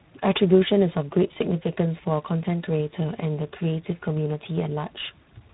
attribution is of great significance for A content creator and the creative community at large